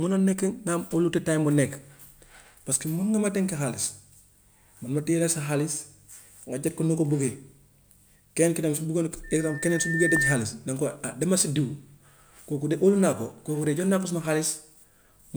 mun na nekk nga am óolute time bu nekk, parce que mun nga ma dénk xaalis, man ma téyel la sa xaalis nga jot ko ni nga ko buggee, keneen ki tamit su buggoon yow tam keneen su buggee denc xaalis danga koy wax ah demal si diw kooku de óolu naa ko, kooku de jox naa ko suma xaalis mu